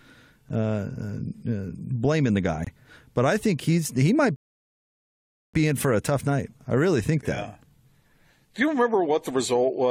uh, uh, blaming the guy, but I think he's he might be in for a tough night. I really think that. Yeah. Do you remember what the result